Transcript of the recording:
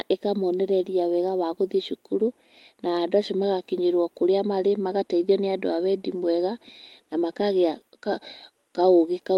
ĩkamonereria wega wa gũthiĩ cukuru, na andũ acio magakinyĩrwo kũrĩa marĩ, magateithio nĩ andũ a wendi mwega na makagĩa kaũgĩ kau